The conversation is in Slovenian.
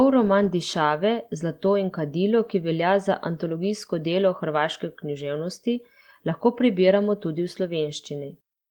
roman Dišave, zlato in kadilo, ki velja za antologijsko delo hrvaške književnost, lahko prebiramo tudi v slovenščini.